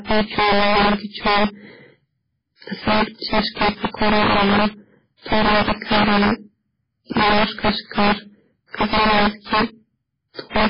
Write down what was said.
uy chuvuni, yozgi chuvun, asal chasgkasi, qora ilon, to'rva ikari, bosh qashqir, qizil yozgi tug'ma